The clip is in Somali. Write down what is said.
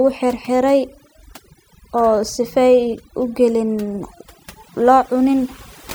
hirhiray oo sifey ugalin loo cunin